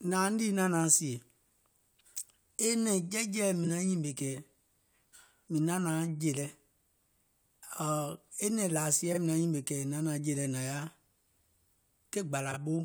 nȧȧŋ nìì naŋ nȧaŋ sìè, e nɛ̀ŋ jiɛ̀jiɛ̀ɛ mìŋ nyìmè kɛ̀ mìŋ naŋ nȧaŋ jè lɛ, ɔ̀ɔ̀ e nɛ̀ŋ lȧȧsìɛ mìŋ nyìmè kɛ̀ è naŋ nȧaŋ jè lɛ naŋ yaȧ ke gbàlà ɓou,